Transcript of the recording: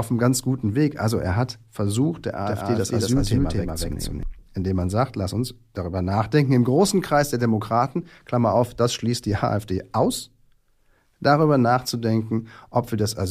auf einem ganz guten Weg. Also er hat versucht, der AfD das Asylthema wegzunehmen, indem man sagt, lass uns darüber nachdenken, im großen Kreis der Demokraten, Klammer auf, das schließt die AfD aus, darüber nachzudenken, ob wir das